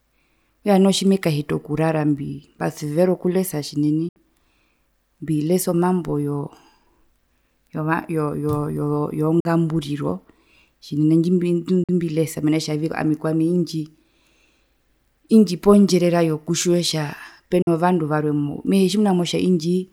Okutja noho tjimekahita okurara mbasuvera okulesa tjinene mbilesa omambo yoo yo yo yongamburiro tjinene indji ondu ondu mbilesa ami kwami indji indjipa ondjerera yokutja peno vandu varwe mou mehee tjimuna motja indji